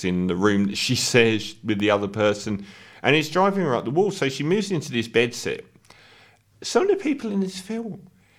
in the room that she says with the other person, and it's driving her up the wall. So she moves into this bed set. Some of the people in this film